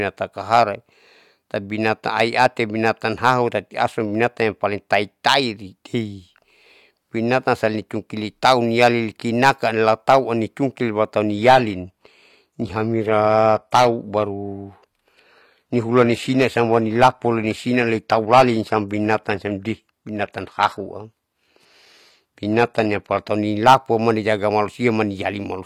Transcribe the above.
takaharali tati binatang aiati binatang. hahu tati asu binatanam siam paling taitairi binatang nicungkii tauniali kinaka lataunicungkil baru tauniali nihamira tahu baru nihulanisinanam hulanilapu nisina tahu hulalisam binatan siam di binatan hahunam, binatan yangtaunilapu nijaga malusia mani alin